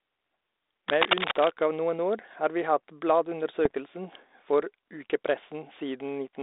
Med unntak av noen år har vi hatt bladundersøkelsen for ukepressen siden